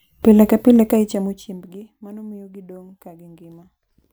Pile ka pile ka ichamo chiembgi, mano miyo gidong' ka gingima.